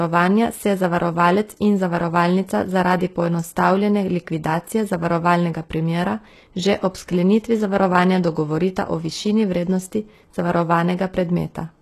zavarovanja se zavarovalec in zavarovalnica zaradi poenostavljene likvidacije zavarovalnega primera že ob sklenitvi zavarovanja dogovorita o višini vrednosti zavarovanega predmeta.